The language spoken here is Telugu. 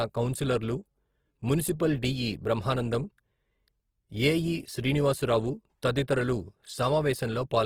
కౌన్సిలర్లు, మునిసిపల్ డి.ఇ.బ్రహ్మానందం, ఎ.ఇ.శ్రీనివాసరావు, తదితరులు సమావేశంలో